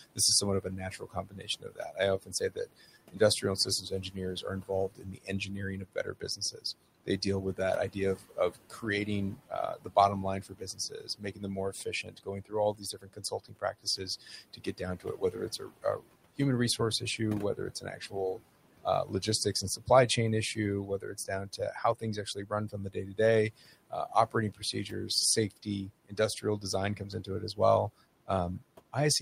this is somewhat of a natural combination of that. I often say that industrial and systems engineers are involved in the engineering of better businesses. They deal with that idea of, of creating uh, the bottom line for businesses, making them more efficient, going through all these different consulting practices to get down to it, whether it's a, a human resource issue, whether it's an actual uh, logistics and supply chain issue, whether it's down to how things actually run from the day to day, uh, operating procedures, safety, industrial design comes into it as well. Um, ISEs